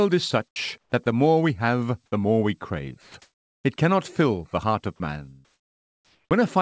is such that the more we have, the more we crave. It cannot fill the heart of man. When a fire